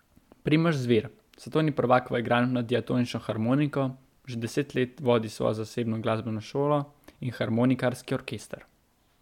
Primož Zvir, svetovni prvak v igranju na diatonično harmoniko, že deset let vodi svojo zasebno glasbeno šolo in harmonikarski orkester.